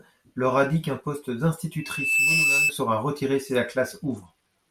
leur a dit qu’un poste d’institutrice monolingue sera retiré si la classe ouvre.